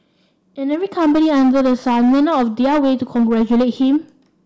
and every company under the sun went out of their way to congratulate him